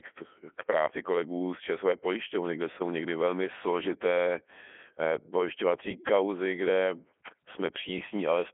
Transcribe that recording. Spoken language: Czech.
k práci kolegů z Česové pojišťovny, kde jsou někdy velmi složité eh, pojišťovací kauzy, kde jsme přísní, ale